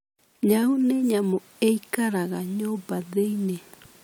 Nyau nĩ nyamũ ĩikaraga nyũmba thĩinĩ.